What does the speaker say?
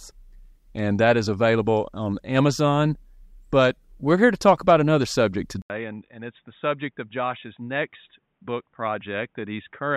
And that is available on Amazon. But we're here to talk about another subject today, and, and it's the subject of Josh's next book project that he's currently